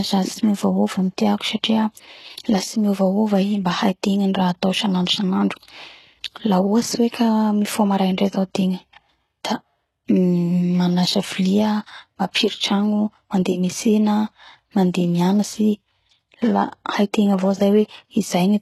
mahazatsy miovaova tiako satria tiako satria la tsy miovaova i mba haitegna raha atao sanandrosanadro. La ohatsy hoe ka mifoa maraindray zao tegna da manasa vilia mapiritragno mandeha metsena mandeha mianatsy. La haitegna avao zay hoe izay